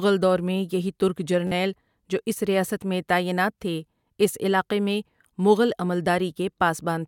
مغل دور میں یہی ترک جرنیل جو اس ریاست میں تعینات تھے اس علاقے میں مغل عملداری کے پاسبان